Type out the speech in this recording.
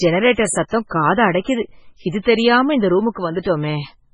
Generator சத்தம் காதை அடைக்குது, இது தெரியாம இந்த ரூமுக்கு வந்துட்டோமே.